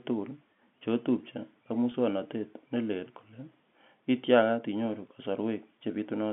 tuguk, cheotupche ak musooknotet ne leel kole ityakat inyoru kasarwek chebitunatin.